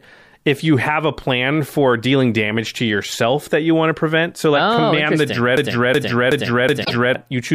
if you have a plan for dealing damage to yourself that you want to prevent. So, like oh, Command the Dread that you choose